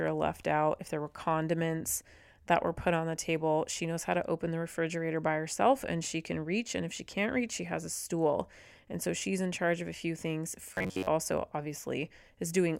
left out, if there were condiments that were put on the table, she knows how to open the refrigerator by herself and she can reach. And if she can't reach, she has a stool. And so she's in charge of a few things. Frankie also, obviously, is doing